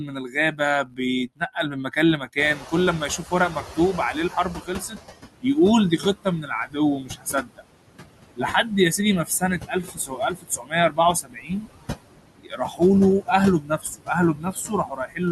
من الغابة بيتنقل من مكان لمكان كل ما يشوف ورق مكتوب عليه الحرب خلصت يقول دي خطة من العدو مش هصدق لحد يا سيدي ما في سنة 1000 1974 راحوا له أهله بنفسه أهله بنفسه راحوا رايحين له